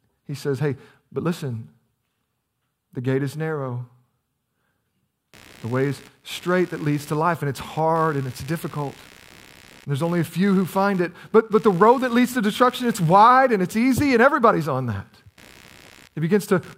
he says, Hey, but listen, the gate is narrow. The way is straight that leads to life, and it's hard and it's difficult. There's only a few who find it. But, but the road that leads to destruction, it's wide and it's easy, and everybody's on that. It begins to